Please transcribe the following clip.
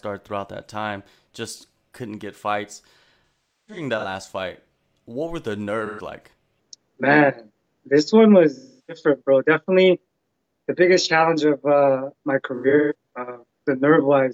throughout that time, just couldn't get fights. Entering that last fight, what were the nerves like? Man, this one was different, bro. Definitely the biggest challenge of uh, my career. Uh, the nerve wise,